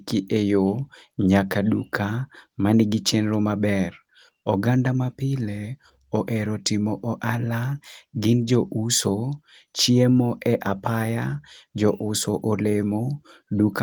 e yoo nyaka duka manigi chenro maber. Oganda mapile ohero timo ohala gin jouso chiemo e apaya ,jouso olemo, duka